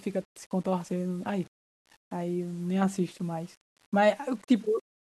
fica se contorcendo. Aí, aí eu nem assisto mais. Mas, ah, eu, tipo,